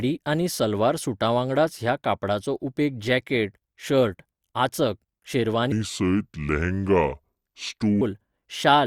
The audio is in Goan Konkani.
आनी सलवार सूटांवांगडाच ह्या कापडाचो उपेग जॅकेट, शर्ट, आचक, शेरवानी सयत लेहंगा, स्टोल, शाल